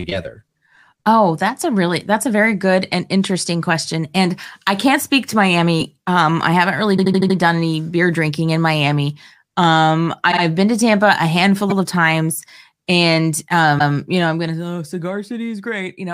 together? Oh, that's a really that's a very good and interesting question. And I can't speak to Miami. Um, I haven't really done any beer drinking in Miami. Um, I've been to Tampa a handful of times, and um, you know I'm gonna oh Cigar City is great. You know